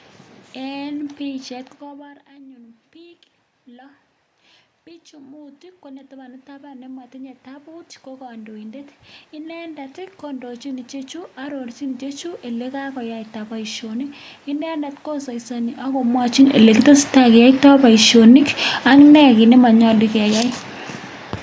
En bichait kokabar anyun bik lo bichu mut konetabanu taban komatinye kitabut ko kandoindet inendet kondochin ichechu elekakiyaita Baishonik inendet kosaisoni akomwachi olekitestai ak ilekiyoitoi Baishonik ak NE kit nemanyalu keyai